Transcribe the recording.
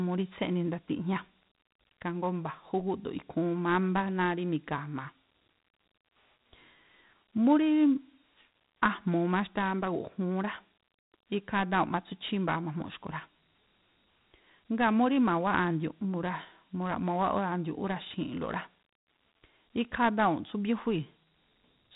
numuu rí tséꞌni ndatiꞌjñáꞌ. Ikhaa jngóó mba̱jú gúꞌdo̱ꞌ ikhúún mámbá náá rí mi̱ga̱a̱ jma̱a. Mú rííí a̱jmu̱u má xtáá mbá guꞌjúún rá, ikhaa dawu̱nꞌ má tsú chímba̱a̱ ma̱jmuꞌ xkui̱ rá. Ngáa̱ mú rí ma̱wáꞌ a̱ndiu̱nꞌ ma̱wáꞌ a̱ndiu̱nꞌ úraxi̱i̱nꞌlo rá, ikhaa tawu̱nꞌ tsú biéjuíi̱